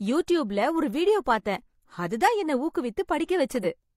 யூடியூப்ல ஒரு வீடியோ பாத்தேன், அதுதான் என்ன ஊக்குவித்து படிக்க வச்சது.